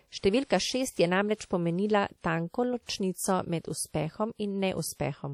Številka šest je namreč pomenila tanko ločnico med uspehom in neuspehom.